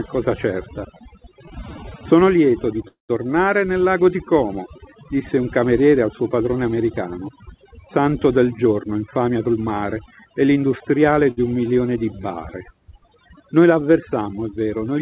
cosa certa. Sono lieto di tornare nel lago di Como, disse un cameriere al suo padrone americano. Santo del giorno, infamia sul mare, e l'industriale di un milione di bare. Noi l'avversammo, è vero, noi